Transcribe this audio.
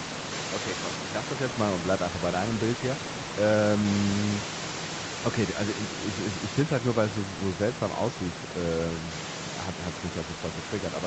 Okay, komm, ich lasse das jetzt mal und bleib einfach bei deinem Bild hier. Ähm, okay, also ich, ich finde es halt nur, weil es so, so seltsam aussieht, äh, hat es mich ja halt sofort getriggert. Aber